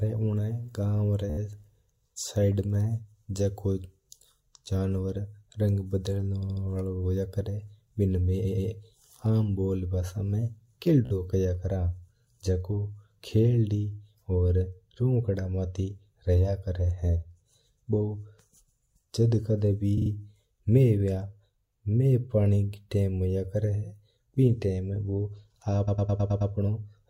उन गांव री साइड में जको जानवर रंग बदलना वालो होया करा है बिण मैं आम लोक आम भाषा में केलदो केहा करा हा। जको खेडी अर रुखड़ा माता ही रह्या करा है। बू जद्द कदी भी माय अर माय पानी रो टाईम होया करा है विण टाईम वो अपरो